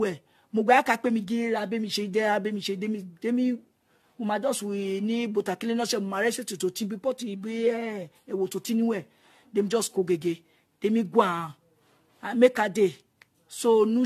uwe aghan ka kpé gin, hea bé mi sé eyi, wa bé mi sé éyi, dé mi mo ma juste wo ino room heé ni uwe ti a keté mo sé oje mo ma ri esete ti o tin biru pot bir biri ewo ti o tin di émi just gue gege, di émi gue aghan and méè ka dé so, nẹ